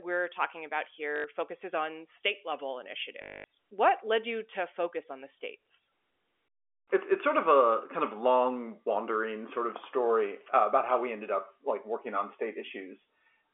we're talking about here focuses on state level initiatives. What led you to focus on the states? It's it's sort of a kind of long, wandering sort of story uh, about how we ended up like working on state issues